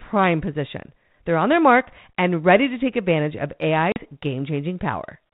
prime position. They're on their mark and ready to take advantage of AI's game changing power.